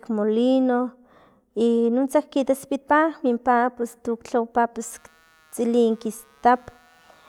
molino, inuntsa kitaspitpa mimpa pus tuk lhawapa pus t- tsili kistap